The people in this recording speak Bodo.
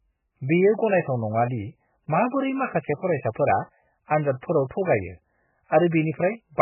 बेयो गनायथाव नङा दि माबोरै माखासे फरायसाफोरा आनजादफोराव थगायो आरो बेनिफ्राय